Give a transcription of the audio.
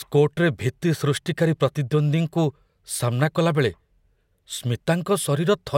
କୋର୍ଟରେ ଭୀତି ସୃଷ୍ଟିକାରୀ ପ୍ରତିଦ୍ୱନ୍ଦ୍ୱୀଙ୍କୁ ସାମ୍ନା କଲାବେଳେ ସ୍ମିତାଙ୍କ ଶରୀର